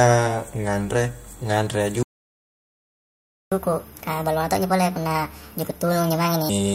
a nganre nganre a juku' ka ballo na to' injo pole punna juku' tunu injo mange ni